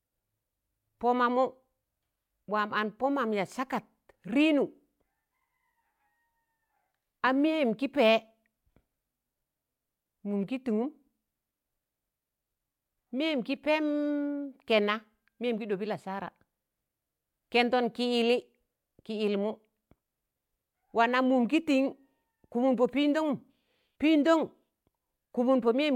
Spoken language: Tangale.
pọ mamụ wam an pọ mam ya sakat, rịịnụ, a mịyem kị pẹ, mụm kị tịṇụm, mịyẹm kị pẹẹm kẹnna mịyẹm gị ɗọbị lasara kẹndọn kị yịllị kị yịlmụ, wana mụm kị tịn kụmụn pọ pịndaṇgụm pịndụn kụmụn pọ mi̱yẹm